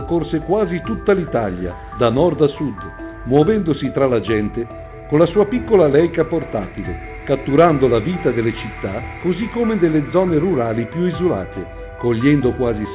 percorse quasi tutta l'Italia, da nord a sud, muovendosi tra la gente con la sua piccola leica portatile, catturando la vita delle città così come delle zone rurali più isolate, cogliendo quasi